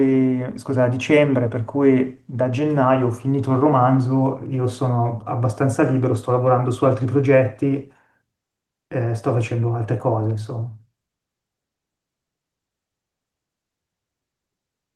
cui, scusa, a dicembre, per cui da gennaio ho finito il romanzo, io sono abbastanza libero, sto lavorando su altri progetti eh, sto facendo altre cose, insomma.